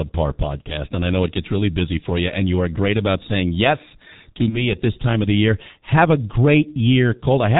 Subpar podcast. And I know it gets really busy for you, and you are great about saying yes to me at this time of the year. Have a great year, Colt. I